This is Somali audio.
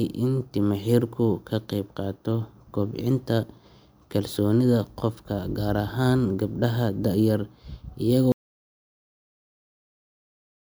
in timo-xirku ka qayb qaato kobcinta kalsoonida qofka, gaar ahaan gabdhaha da’da yar, iyagoo